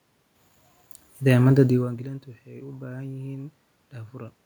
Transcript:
Nidaamyada diiwaangelintu waxay u baahan yihiin daahfurnaan.